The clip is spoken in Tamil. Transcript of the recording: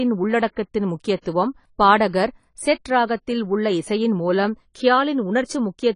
உள்ளடக்கத்தின் முக்கியத்துவம் பாடகர், செட் ராகத்தில் உள்ள இசையின் மூலம், க்யாலின் உணர்ச்சி